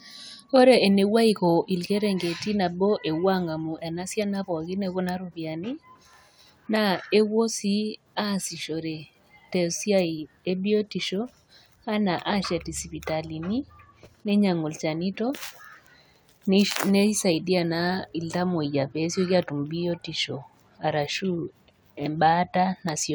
Ore enepuo aiko teneng'amu ena siana pooki e Kuna ropiani, naa epuo sii aasishore te esiai e biotisho anaa aashet isipitalini, neinyangu ilchanito, neisaidiaa naa iltamwoiya pee esioki aatum biotisho arashu embaata nasioki,